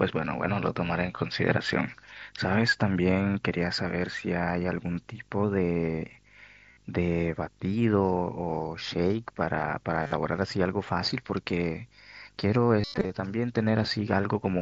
Pues bueno, bueno, lo tomaré en consideración. ¿Sabes? También quería saber si hay algún tipo de de batido o shake para, para elaborar así algo fácil porque quiero este también tener así algo como